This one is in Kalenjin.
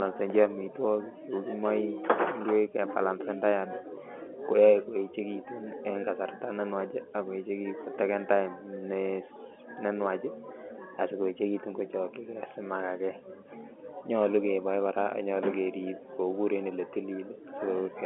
kebolonsenchi amitwogik kou kimoik kou kebalancen diat ko yoe koechekitun en kasarta ne nwach ak koib kasarta ne nwach asi koechekitun kochokyi asi komakage nyolu keboe kora nyolu kerib kobur en Ole tilil asi kobendat